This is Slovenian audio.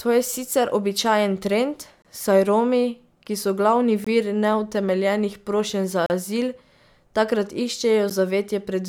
To je sicer običajen trend, saj Romi, ki so glavni vir neutemeljenih prošenj za azil, takrat iščejo zavetje pred